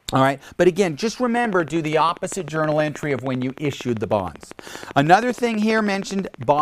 All right, but again, just remember do the opposite journal entry of when you issued the bonds. Another thing here mentioned bond